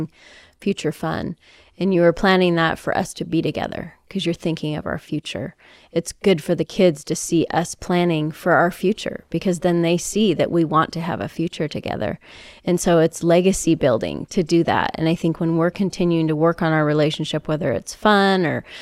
future fun and you were planning that for us to be together because you're thinking of our future. It's good for the kids to see us planning for our future because then they see that we want to have a future together. And so it's legacy building to do that. And I think when we're continuing to work on our relationship whether it's fun or,